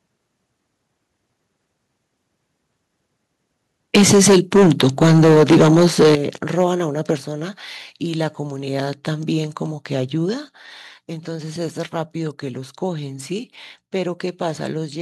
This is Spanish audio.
Ese es el punto, cuando digamos eh, roban a una persona y la comunidad también como que ayuda, entonces es rápido que los cogen, ¿sí? Pero ¿qué pasa? Los